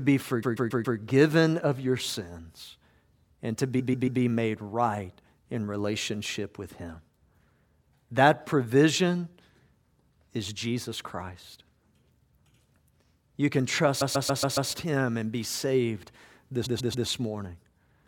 be forgiven of your sins and to be made right in relationship with Him. That provision is Jesus Christ. You can trust Him and be saved this morning.